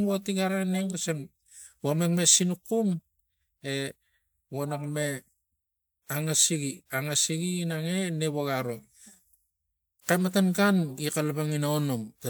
vo tigiri aneng xisang vo mek me sinuk xum e nonak me angasigi angasigi ginange ne vo gia ro xematan gan gi xalapang ina onom tei